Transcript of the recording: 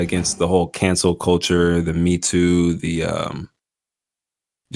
against the whole cancel culture, the Me Too, the um